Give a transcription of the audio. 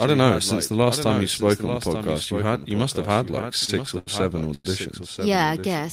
So you've had like I don't know since the last time you spoke on the podcast, you had you must have had like six or seven auditions. Yeah, I guess